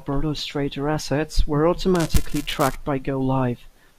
or Illustrator assets were automatically tracked by GoLive.